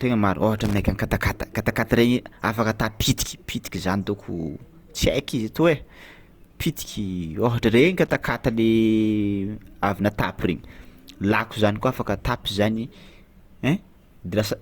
tegna maro ôhatra aminay akagny katakata, katakata regny afaka ata pitiky pitiky zany dônko tsy haiko izy etoy ai, pitiky ôhatra regny katakata le avy natapy regny; lako zany koa afaka atapy zany, hein de lasa